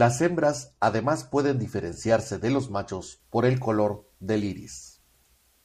La hembras además pueden diferenciarse de los machos por el color del iris.